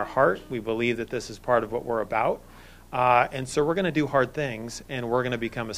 heart. We believe that this is part of what we're about. Uh, and so we're going to do hard things and we're going to become a